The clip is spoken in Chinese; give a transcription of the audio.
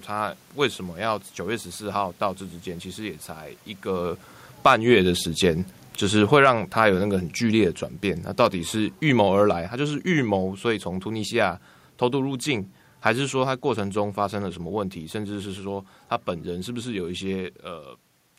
他为什么要九月十四号到这之间，其实也才一个半月的时间，就是会让他有那个很剧烈的转变。那到底是预谋而来，他就是预谋，所以从突尼斯偷渡入境，还是说他过程中发生了什么问题，甚至是说他本人是不是有一些呃